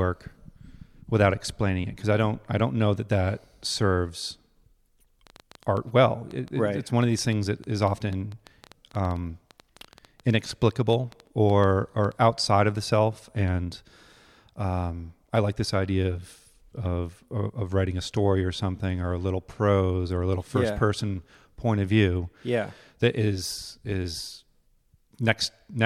work without explaining it? Because I don't I don't know that that serves art well. It, right. It's one of these things that is often um, inexplicable or or outside of the self. And um, I like this idea of of of writing a story or something or a little prose or a little first yeah. person point of view yeah that is is next